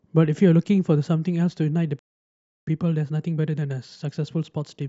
but if you're looking for the something has to unite the people there's nothing better than a successful sports team